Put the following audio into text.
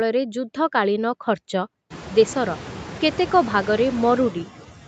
ଯୁଦ୍ଧକାଳୀନ ଖର୍ଚ୍ଚ, ଦେଶର କେତେକ ଭାଗରେ ମରୁଡ଼ି